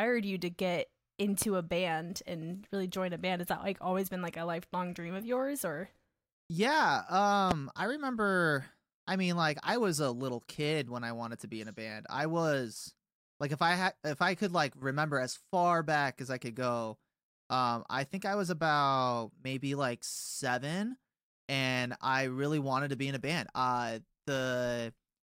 you to get into a band and really join a band? Is that like always been like a lifelong dream of yours or? Yeah. Um, I remember, I mean, like I was a little kid when I wanted to be in a band. I was like, if I had, if I could like remember as far back as I could go, um, I think I was about maybe like seven and I really wanted to be in a band. Uh, the